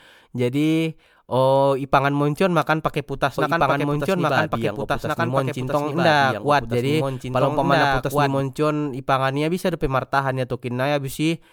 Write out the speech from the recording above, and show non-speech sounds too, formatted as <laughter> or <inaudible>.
jadi <hesitation> ipangan monci on ma kan pake putas na kan pake putas ni babi anggo putas ni monci ntong inda kuat jadi pala umpamana putas ni monci on i pangan ia bisa dope martahan ia tokinnai abis i.